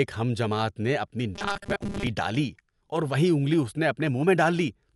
ہم جماعت نے اپنی ناک میں انگلی ڈالی اور وہی انگلی اپنے منہ میں ڈال لی